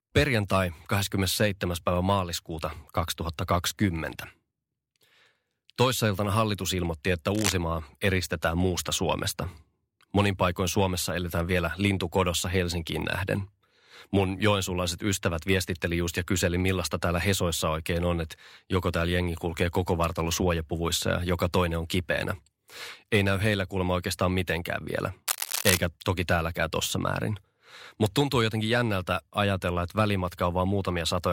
Perjantai 27. päivä maaliskuuta 2020. Toissailtana hallitus ilmoitti, että Uusimaa eristetään muusta Suomesta. Monin paikoin Suomessa eletään vielä lintukodossa Helsinkiin nähden. Mun joensuulaiset ystävät viestitteli just ja kyseli, millaista täällä Hesoissa oikein on, että joko täällä jengi kulkee koko vartalo suojapuvuissa ja joka toinen on kipeänä. Ei näy heillä kuulemma oikeastaan mitenkään vielä. Eikä toki täälläkään tossa määrin – mutta tuntuu jotenkin jännältä ajatella, että välimatka on vain muutamia satoja